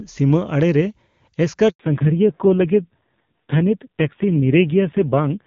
ᱥᱤᱢᱟ ᱟᱲᱮᱨᱮ ᱮᱥᱠᱟᱨ ᱥᱟᱸᱜᱷᱟᱨᱤᱭᱟᱹ ᱠᱚ ᱞᱟᱹᱜᱤᱫ ᱛᱷᱟᱹᱱᱤᱛ ᱴᱮᱠᱥᱤ ᱱᱤᱨᱟᱹᱭ ᱜᱮᱭᱟ ᱥᱮ ᱵᱟᱝ